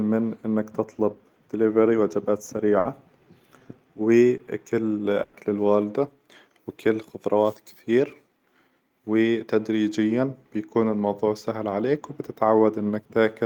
من إنك تطلب دليفري وجبات سريعة، وكل أكل الوالدة، وكل خظروات كثير، وتدريجياً بيكون الموظوع سهل عليك، وبتتعود إنك تآكل